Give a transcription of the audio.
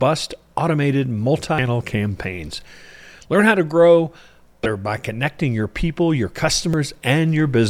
robust, automated, multi channel campaigns. Learn how to grow better by connecting your people, your customers, and your